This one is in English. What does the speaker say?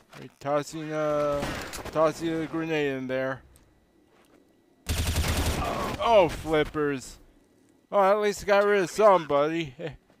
Right, tossing, a, tossing a grenade in there. Oh, flippers. Oh, at least I got rid of somebody.